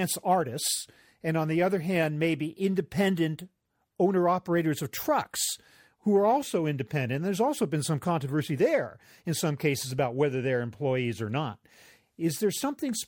artists, and on the other hand, maybe independent owner operators of trucks? Who are also independent. There's also been some controversy there in some cases about whether they're employees or not. Is there something